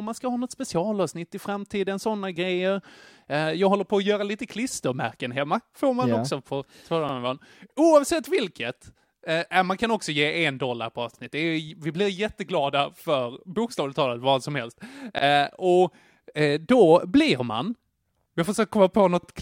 om man ska ha något specialavsnitt i framtiden, sådana grejer. Eh, jag håller på att göra lite klistermärken hemma, får man yeah. också på tvådollarsnivån. Oavsett vilket, eh, eh, man kan också ge en dollar på avsnitt. Är, vi blir jätteglada för bokstavligt talat vad som helst. Eh, och eh, då blir man, jag försöker komma på något